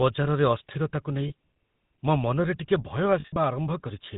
ବଜାରରେ ଅସ୍ଥିରତାକୁ ନେଇ ମୋ' ମନରେ ଟିକେ ଭୟ ଆସିବା ଆରମ୍ଭ କରିଛି।